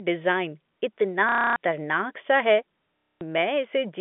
design इतना खतरनाक सा है मैं इसे